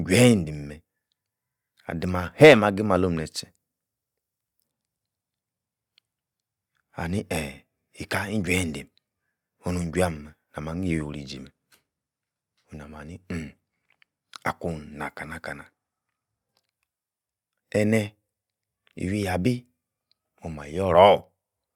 jue-midim-eh. adimi ah-he-meh ahim alo'm neh-ise, ani-eeeh eika ijue-dim, onu-juam-meh namah nhi-iwui-onzi meh, ona-mah-ni uhmm akun-nakana-kana eineh, iwui-yabi mo-mah yoror,